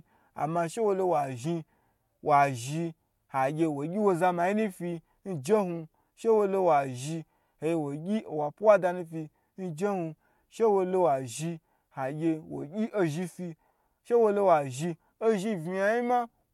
ama shewolo wa zhi agye wo gyi wo azama yi nu fi njehun, wa zhi woi gyi wa fuwa danufi njehun, she wolo wazhi age wogyi ozhi fi ozhi vna yan yi ma